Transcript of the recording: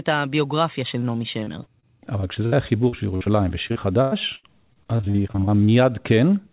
את הביוגרפיה של נעמי שמר. אבל כשזה היה חיבור של ירושלים ושיר חדש, אז היא אמרה מיד כן,